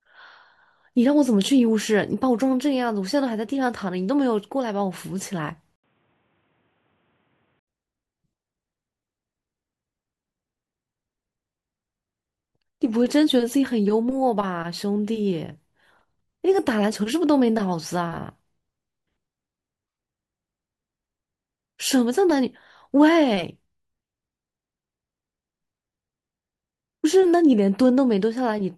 你让我怎么去医务室？你把我撞成这个样子，我现在都还在地上躺着，你都没有过来把我扶起来。你不会真觉得自己很幽默吧，兄弟？那个打篮球是不是都没脑子啊？什么叫男女？喂，不是，那你连蹲都没蹲下来，你